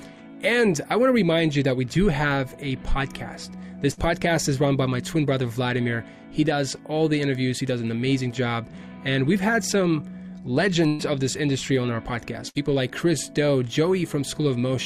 and I want to remind you that we do have a podcast. This podcast is run by my twin brother, Vladimir. He does all the interviews, he does an amazing job. And we've had some legends of this industry on our podcast people like Chris Do, Joey from School of Motion,